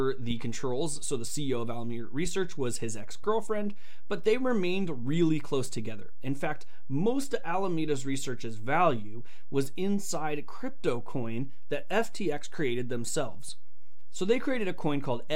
the controls. So, the CEO of Alameda Research was his ex girlfriend, but they remained really close together. In fact, most of Alameda's research's value was inside a crypto coin that FTX created themselves. So, they created a coin called